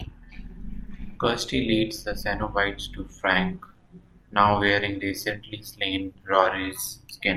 Kirsty leads the Cenobites to Frank, now wearing recently slain Rory's skin.